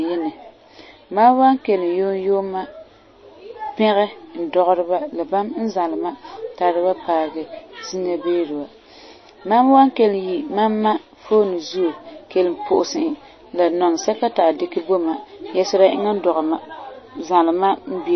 Na'ayinɛ, mam wan kelum yuum yuuma pɛgɛ n dɔgereba la ba n zãlɛ mam tari wa paagɛ zina beere wa. Mam wan kelum yi mam ma foone zuo kelum pu'usɛ e la nɔŋerɛ sɛka ti a dikɛ bo mam, yɛsera la eŋa n dɔgɛ mam, zãlɛ mam n